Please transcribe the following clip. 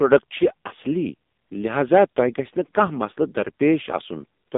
product چھ اصلی لہذا تۄہہ گژھہ نہٕ کانٛہہ مسلہٕ درپیش آسُن تۄہہ